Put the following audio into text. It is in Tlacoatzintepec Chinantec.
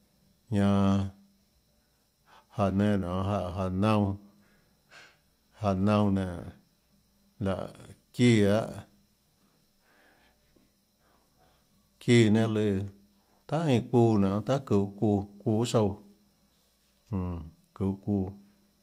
nénâ nonê jáhã jáhã naunã áhã naunã nénå láhã çíã ahâ çíã nénâ lùã tahà eínã çuuã nonê tahà çuhå çuuã guiohà tsouã